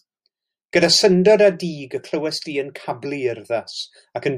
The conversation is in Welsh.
Gyda syndod a dig y clywais di yn cablu urddas, ac yn